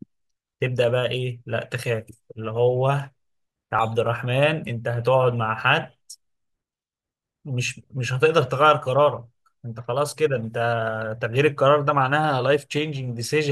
تبدأ بقى ايه لا تخاف اللي هو يا عبد الرحمن انت هتقعد مع حد مش مش هتقدر تغير قرارك انت خلاص كده انت تغيير القرار ده معناها life changing decision